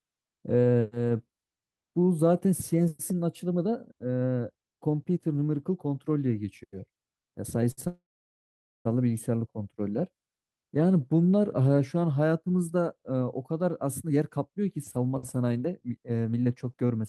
E, e, bu zaten CNC'nin açılımı da e, Computer Numerical Control diye geçiyor. Ya sayısallı bilgisayarlı kontroller. Yani bunlar e, şu an hayatımızda e, o kadar aslında yer kaplıyor ki savunma sanayinde mi- e, millet çok görmese